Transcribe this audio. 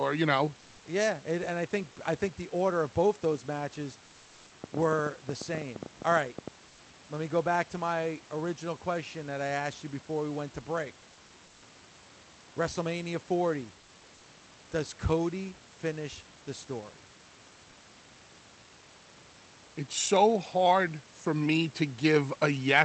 or, you know. Yeah, it, and I think I think the order of both those matches were the same. All right, let me go back to my original question that I asked you before we went to break. WrestleMania 40. Does Cody finish the story? It's so hard for me to give a yes